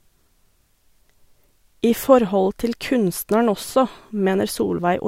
I forhold til kunstneren også, mener Solveig